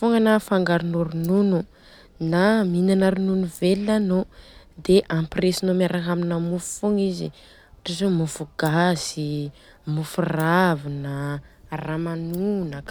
fogna na afangaronô ronono, na mihinana ronono velona anô, dia ampiresinô miaraka amina mofo fogna izy ohatra zô mofo gasy i, mofo ravina, ramanonaka.